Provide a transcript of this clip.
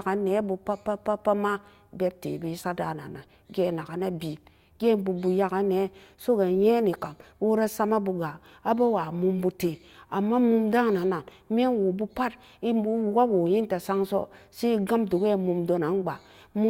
ken nee boo ma pat pat ma beb tebe sat da nan-nan gee na ke ne been ga'an bot-bot ya kee nee wora sama ga a bewa mum bu tee amma mum bu tee miin wu boo pat e wuka wu e te sai e gam e dok bee mum donan ga mum